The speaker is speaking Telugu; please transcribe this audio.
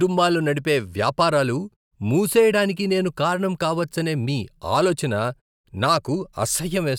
కుటుంబాలు నడిపే వ్యాపారాలు మూసెయ్యడానికి నేను కారణం కావచ్చనే మీ ఆలోచన నాకు అసహ్యమేస్తుంది.